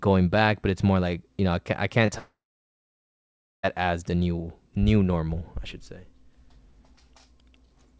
going back, but it's more like you know I can't, I can't tell as the new new normal, I should say.